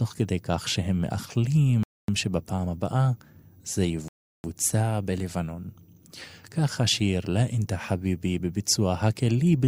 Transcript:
כדי כך שהם מאחלים שבפעם הבאה זה יבוצע בלבנון. כך השיר "לא אינתה חביבי" בביצוע הכלי